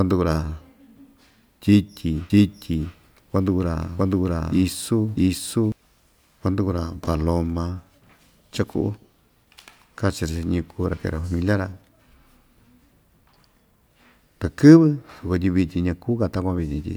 kuanduku‑ra tyityi kuanduku‑ra isu kuanduku‑ra paloma chaꞌa kuꞌu kachi‑ra chiꞌin ñiyɨvɨ kuu‑ra kee‑ra familia‑ra takɨvɨ soko tyi vityin tyi ñakuu‑ka takuan vityin